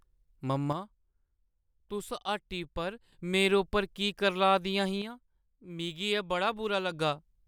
मम्मा! तुस हट्टी पर मेरे उप्पर की करलाऽ दियां हियां, मिगी एह् बड़ा बुरा लग्गा।